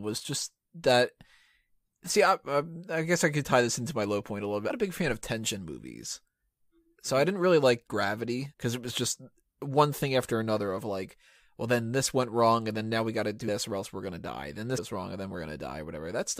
was just that. See, I, I, I guess I could tie this into my low point a little bit. not a big fan of tension movies, so I didn't really like Gravity because it was just one thing after another of like, well, then this went wrong, and then now we got to do this, or else we're gonna die. Then this goes wrong, and then we're gonna die, whatever. That